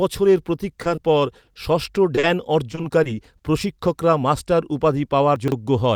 বছরের প্রতীক্ষার পর, ষষ্ঠ ড্যান অর্জনকারী প্রশিক্ষকরা মাস্টার উপাধি পাওয়ার যোগ্য হয়।